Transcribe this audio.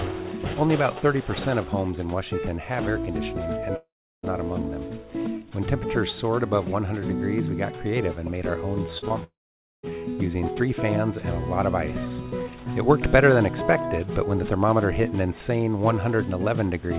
June. Only about 30% of homes in Washington have air conditioning, and not among them. When temperatures soared above 100 degrees, we got creative and made our own swamp using three fans and a lot of ice. It worked better than expected, but when the thermometer hit an insane 111 degrees,